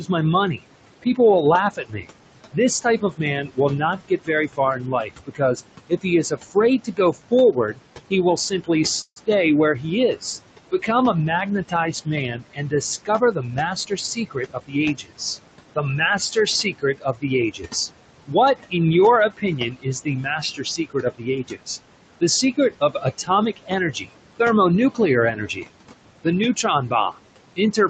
my money. People will laugh at me. This type of man will not get very far in life because if he is afraid to go forward, he will simply stay where he is. Become a magnetized man and discover the master secret of the ages. The master secret of the ages. What, in your opinion, is the master secret of the ages? The secret of atomic energy, thermonuclear energy, the neutron bomb, interplanetary